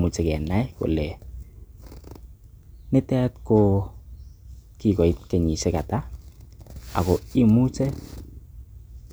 kenia kole nitet ko kigoit kkenyishek ata ago imuche